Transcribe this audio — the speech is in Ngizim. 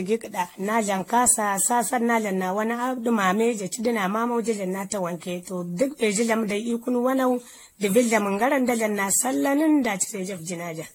dəgəgɗa naa dlama kaasa, saasaɗi naa dlama ɗamaame ja ci du naa maamau ja dlamu naa tawan ke. To dək be ja dlamu dai ii kunu wamau, dəvid dlamən gara nda dlamu naa salla nən daaci se ja vəji naa ja.